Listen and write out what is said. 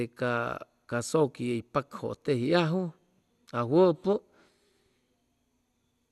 ca ca zʉqui pakjʉ tejiajwʉ awʉpʉ